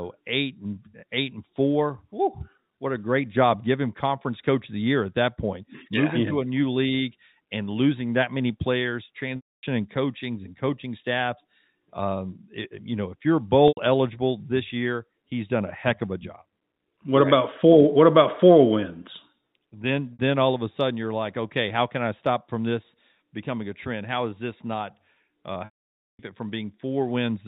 know, eight and eight and four, whew, what a great job. Give him conference coach of the year at that point. Yeah, Moving yeah. to a new league and losing that many players, transition and coachings and coaching staffs. Um, it, you know, if you're bowl eligible this year, he's done a heck of a job. What right? about four? What about four wins? Then, then all of a sudden you're like, okay, how can I stop from this becoming a trend? How is this not? Uh, keep it from being four wins